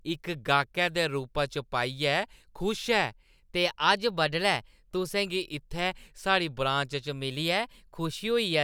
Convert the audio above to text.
इक गाह्कै दे रूपा च पाइयै खुश ऐ ते अज्ज बडलै तुसें गी इत्थै साढ़ी ब्रांच च मिलियै खुशी होई ऐ,